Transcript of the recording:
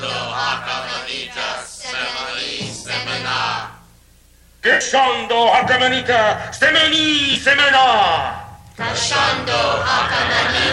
Hakamanita, Semeni, Semena. Gescendo, Hakamanita, Semeni, Semena. Gescendo, Hakamanita,